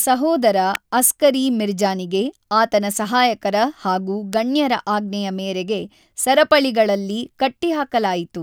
ಸಹೋದರ ಅಸ್ಕರಿ ಮಿರ್ಜಾನಿಗೆ ಆತನ ಸಹಾಯಕರ ಹಾಗು ಗಣ್ಯರ ಆಜ್ಞೆಯ ಮೇರೆಗೆ ಸರಪಳಿಗಳಲ್ಲಿ ಕಟ್ಟಿಹಾಕಲಾಯಿತು.